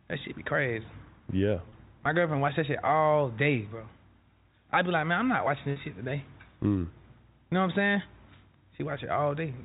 That shit be crazy. Yeah. My girlfriend watch that shit all day, bro. I would be like, man, I'm not watching this shit today. Mm. You know what I'm saying? She watch it all day.